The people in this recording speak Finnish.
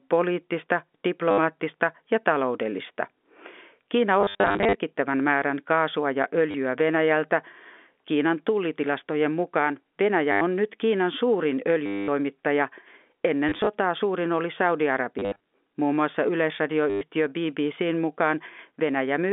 poliittista, diplomaattista ja taloudellista. Kiina ostaa merkittävän määrän kaasua ja öljyä Venäjältä, Kiinan tullitilastojen mukaan Venäjä on nyt Kiinan suurin öljyn toimittaja. Ennen sotaa suurin oli Saudi-Arabia. Muun muassa yleisradioyhtiö BBCn mukaan Venäjä myy